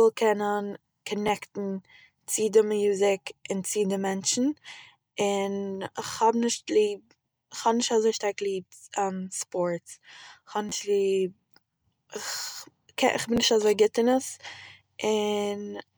קענען קאנעקטן צו די מיוזיק און צו די מענטשן, און איך האב נישט ליב- איך האב נישט אזוי שטארק ליב ספארטס, כ'האב נישט ליב איך בין נישט אזוי גוט אין עס, און איך פארשטיי נישט און